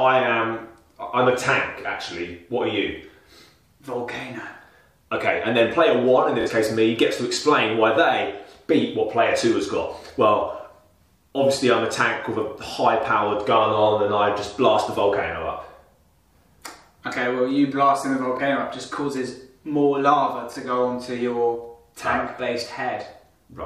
I am, I'm a tank actually. What are you? Volcano. Okay, and then player one, in this case me, gets to explain why they beat what player two has got. Well, obviously I'm a tank with a high powered gun on and I just blast the volcano up. Okay, well you blasting the volcano up just causes more lava to go onto your tank-based head. Right,